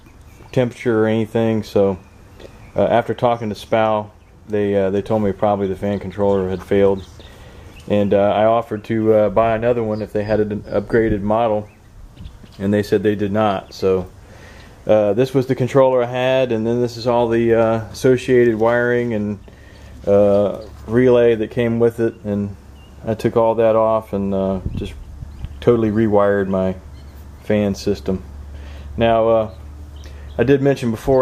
temperature or anything so uh, after talking to Spal they uh, they told me probably the fan controller had failed and uh, I offered to uh, buy another one if they had an upgraded model and they said they did not so this was the controller I had and then this is all the associated wiring and relay that came with it and I took all that off and just totally rewired my fan system. Now, uh, I did mention before,